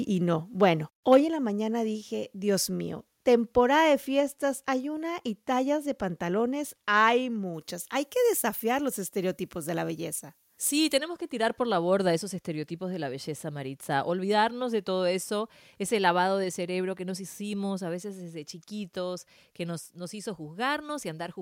y no. Bueno, hoy en la mañana dije, Dios mío, temporada de fiestas, hay una y tallas de pantalones, hay muchas. Hay que desafiar los estereotipos de la belleza. Sí, tenemos que tirar por la borda esos estereotipos de la belleza, Maritza. Olvidarnos de todo eso, ese lavado de cerebro que nos hicimos a veces desde chiquitos, que nos, nos hizo juzgarnos y andar